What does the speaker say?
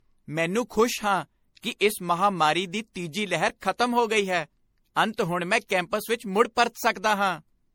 ਮੈਨੂੰ ਖੁਸ਼ ਹਾਂ ਕਿ ਇਸ ਮਹਾਂਮਾਰੀ ਦੀ ਤੀਜੀ ਲਹਿਰ ਖ਼ਤਮ ਹੋ ਗਈ ਹੈ। ਅੰਤ ਹੁਣ ਮੈਂ ਕੈਂਪਸ ਵਿੱਚ ਮੁੜ ਪਰਤ ਸਕਦਾ ਹਾਂ।